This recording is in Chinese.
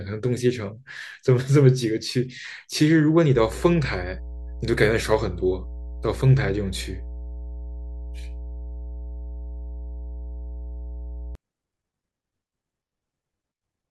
可能东西城这么这么几个区。其实如果你到丰台，你就感觉少很多。到丰台这种区，